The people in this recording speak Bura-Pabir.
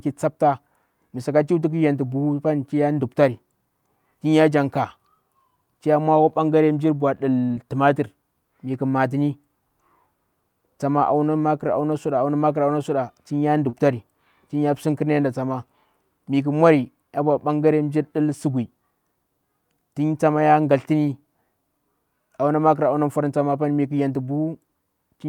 ki tsapta mmisaka mmsaka ti ei wutia kyantu buhu zinya nɗuptar tunyajan ka; tun ya mwa o bar garen bwa, timarr, miki matu, tsama oalna makr auna suda, auna makr auna suda tinya ɗuptarir tinya simkr ne ɗa mii khi mwari turbwa tin ya simkr ni ada tsama mu mwari abow mpdal mmjir ɗin sigwi tinya galthlari, tsama cuna maki mi eiyantu buhu